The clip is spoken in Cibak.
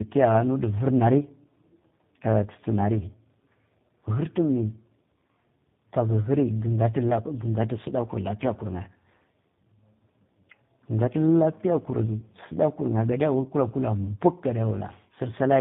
tya nutta fir narri eh chi chi nari fir tum baki hirri kin kati lab kin gati si dakur lopi yakur nye, katfi lapiyar kuna. Sidakar nye kadewul kula-kula buk kadde wulla sir saillai